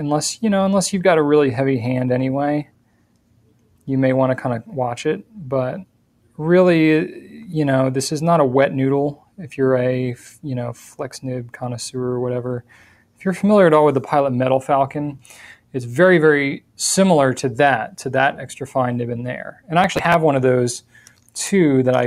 unless, you know, unless you've got a really heavy hand anyway. You may want to kind of watch it, but really you know, this is not a wet noodle. If you're a, you know, flex nib connoisseur or whatever, if you're familiar at all with the Pilot Metal Falcon, it's very, very similar to that, to that extra fine nib in there. And I actually have one of those two that I